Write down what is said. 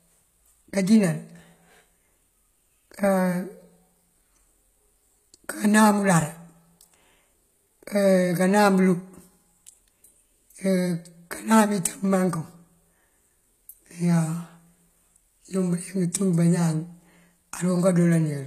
kajínal, kanáam uláar, kanáam ulug, kanáam ito bumangú yo. Yuŋ bëliyëng tú bañaan aroon kadoolal yël.